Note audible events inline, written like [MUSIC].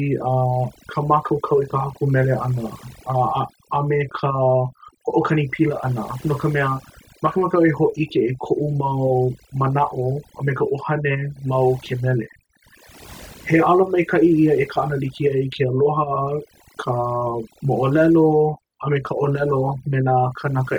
[HESITATION] uh ka mākaukau i ka haku mele ʻana [HESITATION] uh a me ka hoʻokani pila ʻana. No ka mea, makemake au e hōʻike i koʻu mau manaʻo a me ka ʻuhane ma o ke mele. He ala maikaʻi ia e kaʻana like ai ke aloha, ka moʻolelo, a me ka ʻōlelo me nā kānaka